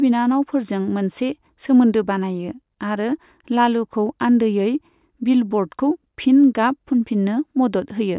बिनानावफोरजों मोनसे सोमोन्दो बानायो आरो लालुखौ आनदोयै बिलबर्डखौ फिन गाब फुनफिन्नो मदद होयो।